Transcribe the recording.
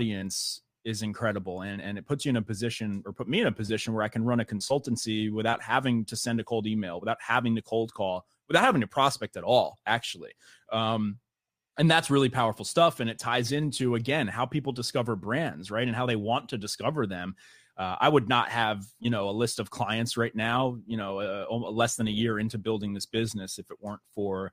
audience is incredible and and it puts you in a position or put me in a position where I can run a consultancy without having to send a cold email, without having to cold call, without having to prospect at all actually. Um, and that's really powerful stuff and it ties into again how people discover brands, right? And how they want to discover them. Uh, I would not have, you know, a list of clients right now, you know, uh, less than a year into building this business if it weren't for